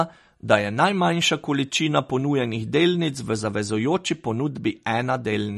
da je najmanjša količina ponujenih delnic v zavezujoči ponudbi ena